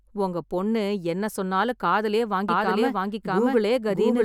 ஒங்க பொண்ணு, என்ன சொன்னாலும் காதுலயே வாங்கிக்காம, கூகுளே கதின்னு